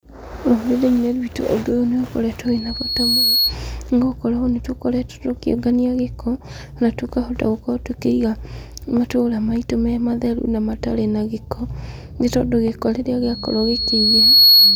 Rũrĩrĩ-inĩ rwitũ ũndũ ũyũ nĩ ũkoretwo wĩna bata mũno, nĩgũkorwo nĩ tũkoretwo tũkĩũngania gĩko, na tũkahota gũkorwo tũkĩiga matũũra maitũ me matheru na matarĩ na gĩko, nĩ tondũ gĩko rĩrĩa gĩakorwo gĩkĩingĩha,